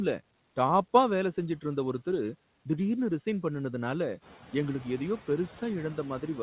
டாப்பா வேலை செஞ்சுட்டு இருந்த ஒருத்தரு திடீர்னு ரிசைன் பண்ணுனதுனால எங்களுக்கு எதையோ பெருசா இழந்த மாதிரி